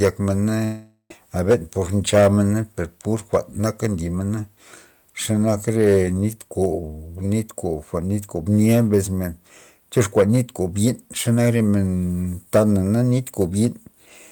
ndyak men a ben por nchamena pur jwa'n naka limena xenak re nit kob nit o kob jwa'n nya bes men tyoxkua nit kob yi'n xenak re men ntana na niy kob yi'n